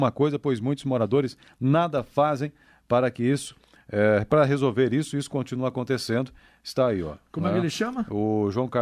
coisa, pois muitos moradores nada fazem para que isso, é, para resolver isso, isso continua acontecendo. Está aí, ó. Como é né? é que ele chama? O João